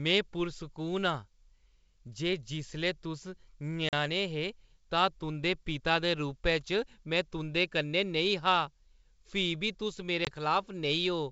में पुरसकून आं जे जिसलै तुस ञ्याणे हे तां तुंʼदे पिता दे रूपै च में तुं'दे कन्नै नेईं हा, फ्ही बी तुस मेरे खलाफ नेईं ओ।